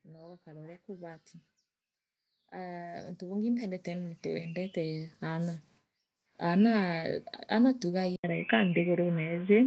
noogakara uria kubati aa untu bungi impendente muntu weendete aana aana tugaa ii araika nthigurune iiji